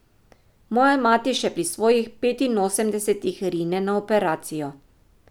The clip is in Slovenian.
Moja mati še pri svojih petinosemdesetih rine na operacijo.